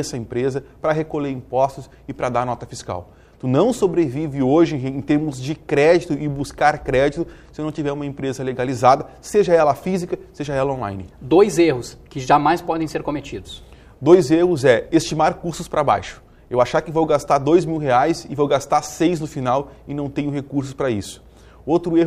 essa empresa, para recolher impostos e para dar nota fiscal. Tu não sobrevive hoje em termos de crédito e buscar crédito se não tiver uma empresa legalizada, seja ela física, seja ela online. Dois erros que jamais podem ser cometidos. Dois erros é estimar custos para baixo. Eu achar que vou gastar dois mil reais e vou gastar seis no final e não tenho recursos para isso. Outro erro